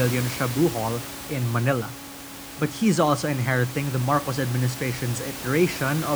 billion Shabu haul in Manila. But he's also inheriting the Marcos administration's iteration of